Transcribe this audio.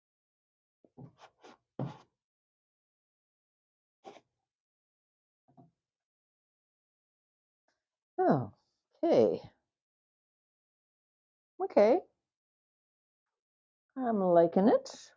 Oh, okay. Okay. I'm liking it.